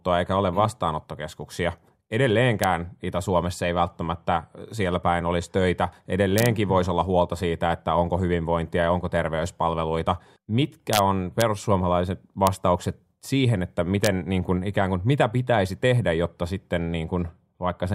eikä ole vastaanottokeskuksia. Edelleenkään Itä-Suomessa ei välttämättä siellä päin olisi töitä. Edelleenkin voisi olla huolta siitä, että onko hyvinvointia ja onko terveyspalveluita. Mitkä on perussuomalaiset vastaukset siihen, että miten niin kuin, ikään kuin, mitä pitäisi tehdä, jotta sitten niin kuin, vaikka